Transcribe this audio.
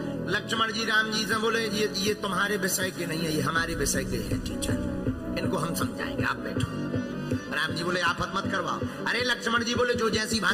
लक्ष्मण जी राम जी से बोले ये ये तुम्हारे विषय के नहीं है ये हमारे विषय के है टीचर इनको हम समझाएंगे आप बैठो राम जी बोले आफत मत करवाओ अरे लक्ष्मण जी बोले जो जैसी